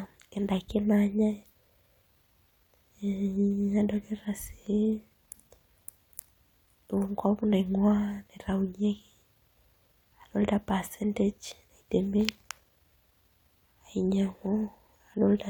ndaikin naanyai ee nadolita sii enkop naing'uaa naitaunyieki o percentage enye amu adolita